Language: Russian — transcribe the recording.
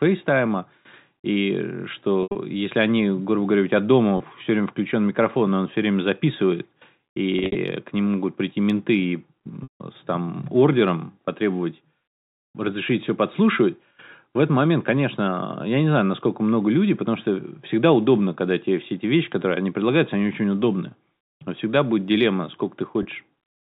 FaceTime, и что если они, грубо говоря, у тебя дома все время включен микрофон, и он все время записывает, и к нему могут прийти менты и с там ордером потребовать разрешить все подслушивать, в этот момент, конечно, я не знаю, насколько много людей, потому что всегда удобно, когда тебе все эти вещи, которые они предлагаются, они очень удобны. Но всегда будет дилемма, сколько ты хочешь.